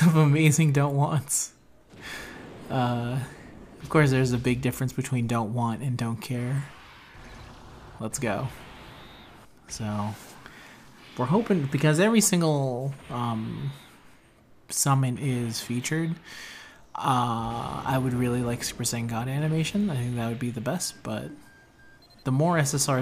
of amazing don't wants, uh, of course there's a big difference between don't want and don't care. Let's go. So, we're hoping, because every single um, summon is featured, uh, I would really like Super Saiyan God animation. I think that would be the best, but the more SSRs,